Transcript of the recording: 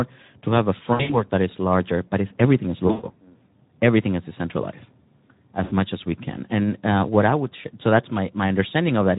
to have a framework that is larger but it's everything is local everything is decentralized as much as we can. And uh, what I would, sh- so that's my, my understanding of that